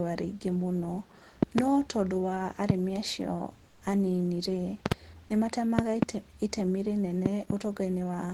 raingĩ mũno, no tondũ wa arĩmi acio anini rĩ, nĩ matema ite itemi rĩnene ũtonga-inĩ